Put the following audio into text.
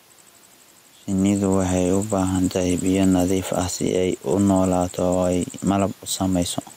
Shinnidu waxay u baahan tahay biyo nadiif ah si ay u noolaato oo ay malab u samayso.